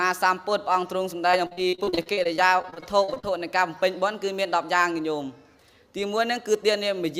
ាសម្ពុទ្ធព្រះអង្គទ្រង់សម្ដែងអំពីពុញ្ញកិរិយាវត្ថុវត្ថុនៃការបំពេញបុណ្យគឺមាន10យ៉ាងញោមទី1ហ្នឹងគឺទាននិម